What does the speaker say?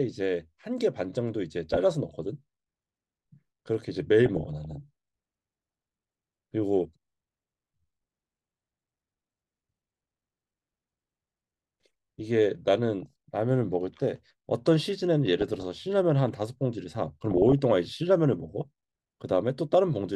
이제 한 개 반 정도 이제 잘라서 넣거든. 그렇게 이제 매일 먹어 나는. 그리고 이게 나는 라면을 먹을 때 어떤 시즌에는 예를 들어서 신라면 한 다섯 봉지를 사. 그럼 5일 동안 이제 신라면을 먹어. 그 다음에 또 다른 봉지를